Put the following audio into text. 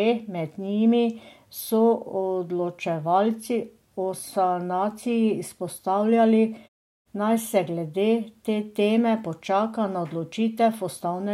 med njimi so odločevalci o sanaciji izpostavljali, naj se glede te teme počaka na odločitev ustavnega